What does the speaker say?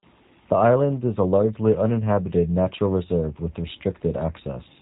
The island is a largely uninhabited natural reserve with restricted access.